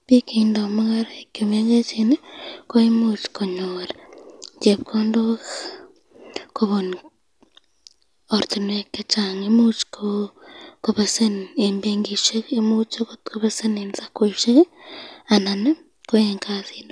pik cheindo mungaraik chemengecheni koimuch konyor chepkondok, kobun ortinwek chechang ,imuch kobesen eng benkishek, imuch akot kobesen eng sakoishek ii anan ii ko eng kasit